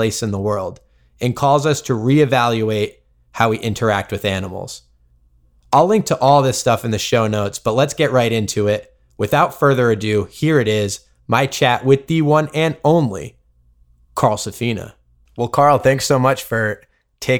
place in the world and calls us to reevaluate how we interact with animals. I'll link to all this stuff in the show notes, but let's get right into it. Without further ado, here it is my chat with the one and only Carl Safina. Well, Carl, thanks so much for taking